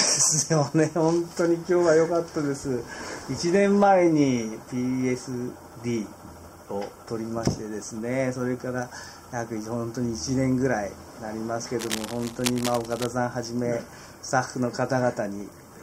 すよね本当に今日は良かったです1年前に PSD を取りましてですねそれから約本当に1年ぐらいなりますけども本当に今岡田さんはじめスタッフの方々に